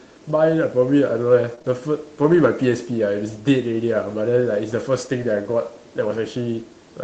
mine ah probably I don't know eh the fir~ probably my P_S_P ah but it's dead already ah but then like it's the first thing that I got that was actually